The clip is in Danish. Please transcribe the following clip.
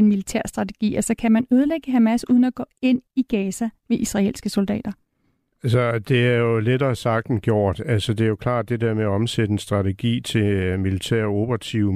en militær strategi? Altså kan man ødelægge Hamas uden at gå ind i Gaza med israelske soldater? Altså, det er jo lettere sagt end gjort. Altså, det er jo klart, det der med at omsætte en strategi til øh, militære operative